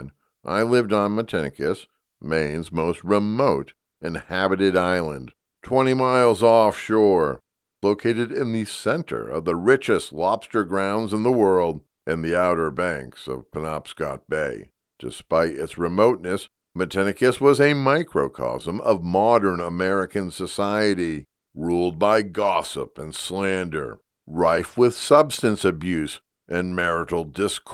I lived on Matinicus, Maine's most remote inhabited island, 20 miles offshore, located in the center of the richest lobster grounds in the world in the outer banks of Penobscot Bay. Despite its remoteness, Matinicus was a microcosm of modern American society, ruled by gossip and slander, rife with substance abuse, and marital discord.